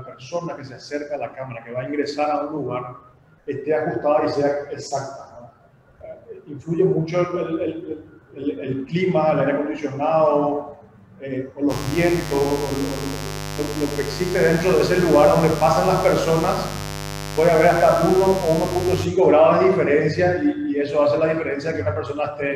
persona que se acerca a la cámara, que va a ingresar a un lugar, esté ajustada y sea exacta. Eh, influye mucho el, clima, el aire acondicionado, eh, o los vientos, lo, lo que existe dentro de ese lugar donde pasan las personas puede haber hasta 1 o 1.5 grados de diferencia y, eso hace la diferencia de que una persona esté